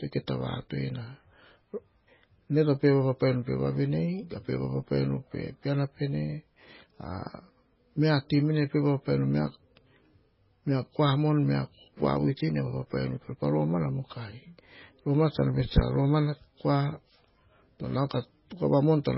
to kita vatoi na ene to pe vapapai enu pe vainei, e piama pene mia kua mon, mia kua vuiti nene pe vapapai enu. Romana mukai romana tsom vets kua va mon to